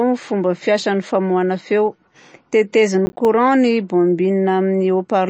ny fomba fiasan'ny famoahana feo: tetezin'ny courant ny bombine amin'ny haut-parleur